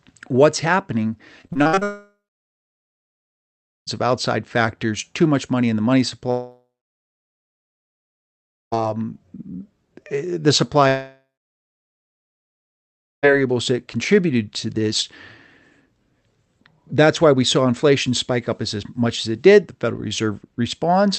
what's happening not of outside factors too much money in the money supply um, the supply variables that contributed to this that's why we saw inflation spike up as, as much as it did the federal reserve responds